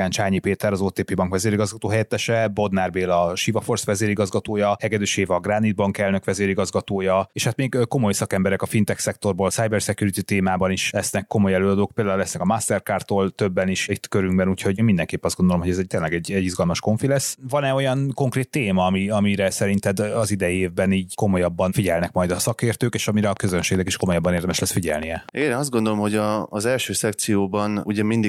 Csányi Péter, az OTP Bank vezérigazgató helyettese, Bodnár Béla, a Siva Force vezérigazgatója, Hegedűs Éva a Granite Bank elnök vezérigazgatója, és hát még komoly szakemberek a fintech szektorból, cybersecurity témában is lesznek komoly előadók, például lesznek a Mastercard-tól többen is itt körünkben, úgyhogy mindenképp azt gondolom, hogy ez egy, tényleg egy, egy izgalmas konfi lesz. Van-e olyan konkrét téma, ami, amire szerinted az idei évben így komolyabban figyelnek majd a szakértők, és amire a közönségnek is komolyabban érdemes lesz figyelnie? Én azt gondolom, hogy a, az első szekcióban ugye mindig